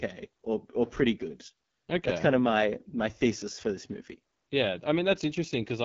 okay or or pretty good. Okay, that's kind of my my thesis for this movie. Yeah, I mean that's interesting because